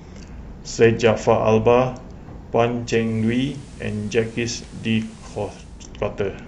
Syed Jaafar Albar Pan Cheng Lui and Jacques De Court Coutre